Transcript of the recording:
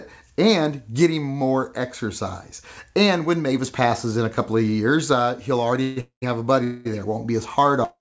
and get him more exercise. And when Mavis passes in a couple of years, uh, he'll already have a buddy there. won't be as hard